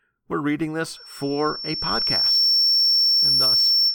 were reading this for a podcast, and thus